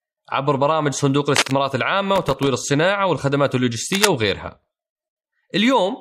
عبر برامج صندوق الاستثمارات العامة وتطوير الصناعة والخدمات اللوجستية وغيرها اليوم